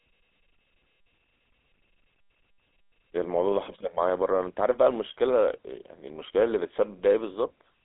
إيه الموضوع ده حصل معايا بره انت عارف بقى المشكله يعني المشكله اللي بتسبب ده ايه بالظبط